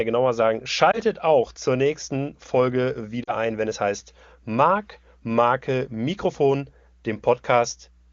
genauer sagen, schaltet auch zur nächsten Folge wieder ein, wenn es heißt Mark, Marke, Mikrofon, dem Podcast